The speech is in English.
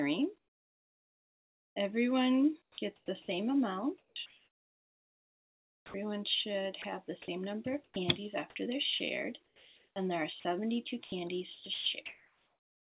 Everyone gets the same amount. Everyone should have the same number of candies after they're shared, and there are 72 candies to share.